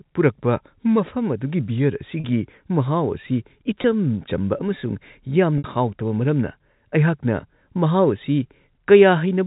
ꯄꯨꯔꯛꯄ ꯃꯐꯝ ꯑꯗꯨꯒꯤ ꯕꯤꯌꯔ ꯑꯁꯤꯒꯤ ꯃꯍꯥꯎ ꯑꯁꯤ ꯏꯆꯝ-ꯆꯝꯕ ꯑꯃꯁꯨꯡ ꯌꯥꯝꯅ ꯍꯥꯎꯇꯕ ꯃꯔꯝꯅ ꯑꯩꯍꯥꯛꯅ ꯃꯍꯥꯎ ꯑꯁꯤ ꯀꯌꯥ ꯍꯩꯅꯕ